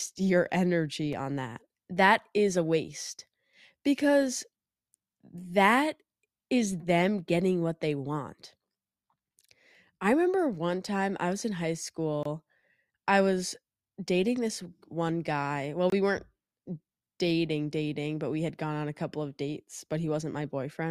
your energy on that. That is a waste because that is them getting what they want. I remember one time I was in high school, I was dating this one guy. Well, we weren't dating, dating, but we had gone on a couple of dates, but he wasn't my boyfriend,